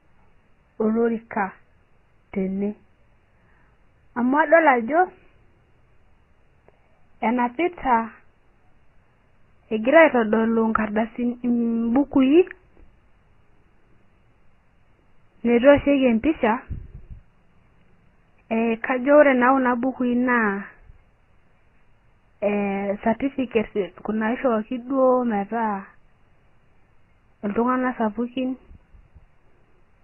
oloruka tene amu adol ajo enapita egira aitodolu mbukui metooshieki empisha ajo ore kuna bukui na certificate ishooki duo metaa ltunganak sapukin